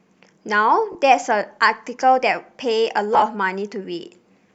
now that's an article I would pay a lot of money to read